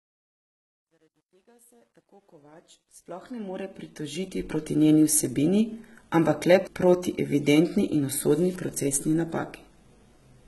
Zaradi tega se, tako Kovač, sploh ne more pritožiti proti njeni vsebini, ampak le proti evidentni in usodni procesni napaki.